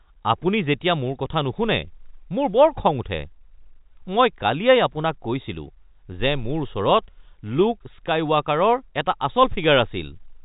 আপুনি যেতিয়া মোৰ কথা নুশুনে মোৰ বৰ খং উঠে। মই কালিয়েই আপোনাক কৈছিলো যে মোৰ ওচৰত লুক স্কাইৱাল্কাৰৰ এটা আচল ফিগাৰ আছিল। (বন্ধু ২)